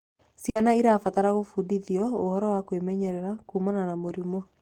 Ciana irabatara gubundithio ũhoro wa kwimenyerera kumana na mĩrimũ